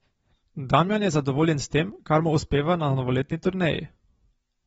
Damjan je zadovoljen s tem, kar mu uspeva na novoletni turneji.